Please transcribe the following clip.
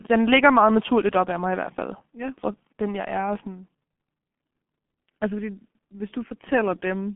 den ligger meget naturligt op af mig i hvert fald. Ja. For den jeg er og sådan. Altså fordi hvis du fortæller dem,